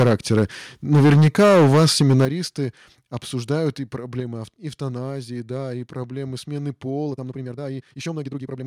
характера. Наверняка у вас, семинаристы, обсуждают и проблемы эвтаназии, да, и проблемы смены пола, там, например, да, и еще многие другие проблемы.